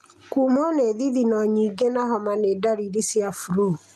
Kumwo nĩ thithino nyingĩ na homa nĩ ndariri cia flu.